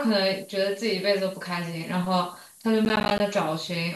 可能觉得自己一辈子都不开心，然后他就慢慢的找寻，